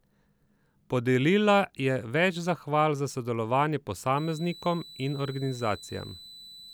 Podelila je več zahval za sodelovanje posameznikom in organizacijam.